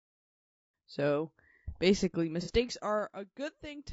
So basically, mistakes are a good thing to